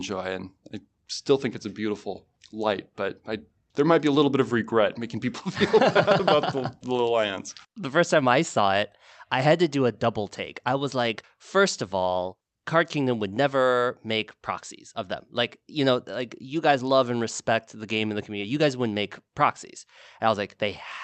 enjoy, and I still think it's a beautiful light, but I there might be a little bit of regret making people feel bad about the, the Alliance. The first time I saw it, I had to do a double take. I was like, first of all, Card Kingdom would never make proxies of them. Like, you know, like you guys love and respect the game and the community. You guys wouldn't make proxies. And I was like, they have